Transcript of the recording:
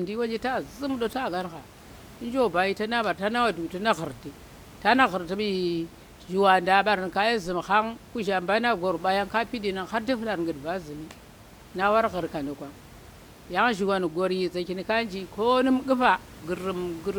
wanje ta zhu̱m do ta kangna ta nchoba yitana ɓara tana wa duktu̱ ɗan gurti Tana zhurti nbu̱ zhiwa ɗan mbarayi zhu̱m mbana gurba yanka pit yinna har tu̱ fudar kuɗi ba zimi. Na war shurkaƙo kwa. Yan zhiwan cinn nji konu̱m-ƙufa